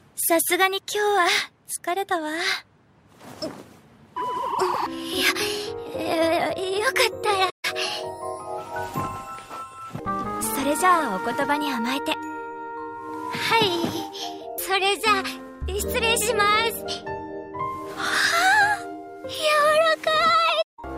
さすがに今日は疲れたわいやよかったらそれじゃあお言葉に甘えてはいそれじゃあ失礼します